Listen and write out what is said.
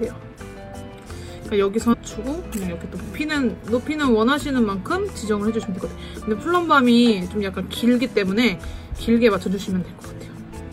돼요 그러니까 여기 선을 맞추고 이렇게 또 높이는, 높이는 원하시는 만큼 지정을 해주시면 될 것 같아요. 근데 플럼밤이 좀 약간 길기 때문에 길게 맞춰주시면 될 것 같아요.